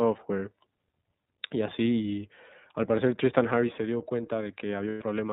software y así. Y al parecer Tristan Harris se dio cuenta de que había problema